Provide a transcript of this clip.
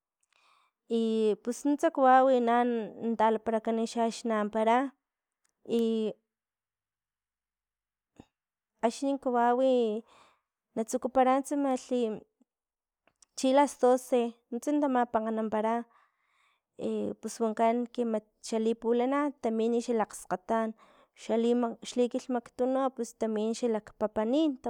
I pus nuntsa kawau na talaparakan xa axni na ampara axni kawawi natsukupara tsamalhi, chi las doce nuntsa natamapankganapara, pus wankan que mat xali pulana tamin xalakgskgatan, xalima xli kilhmaktu pus tamin xakalpapanin